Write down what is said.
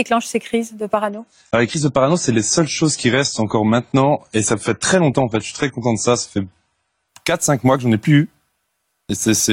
déclenche ces crises de parano ah, Les crises de parano, c'est les seules choses qui restent encore maintenant. Et ça fait très longtemps, en fait. Je suis très content de ça. Ça fait 4-5 mois que j'en ai plus eu. Et c'est